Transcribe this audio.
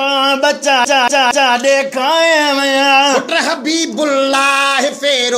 بچا دیکھائے وہاں حبیب اللہ